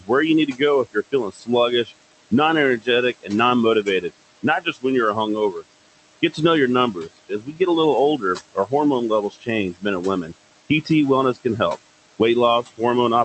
where you need to go if you're feeling sluggish, non energetic, and non motivated, not just when you're hungover. Get to know your numbers. As we get a little older, our hormone levels change, men and women. QT Wellness can help. Weight loss, hormone optimization,